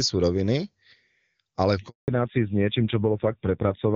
suroviny, ale v kombinácii s niečím, čo bolo fakt prepracované